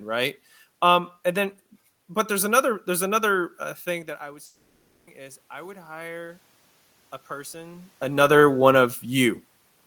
right um and then but there's another there's another uh, thing that i would is i would hire a person another one of you